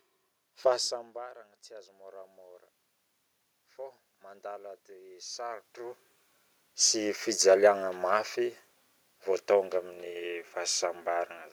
fahasambaragna tsy azo moramora fao mandalo ady sarotro sy fojalialagna mafy vao tonga amin'ny fahasambaragna